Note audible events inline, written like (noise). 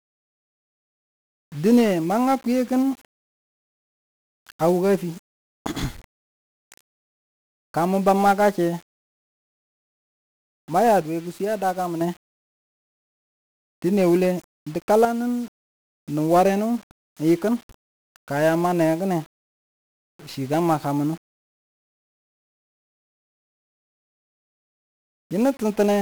dine ma ngak kuyekim a wuka fi (noise) ka mubau makake, mwayadiye ki̱swia dakamune dine wule dikalanunu nu warenu yi kin aya newe kine chi ka makaminu, yinu tintinne